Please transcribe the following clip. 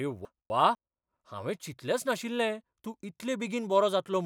व्वा! हावें चिंतलेंच नाशिल्लें तूं इतले बेगीन बरो जातलो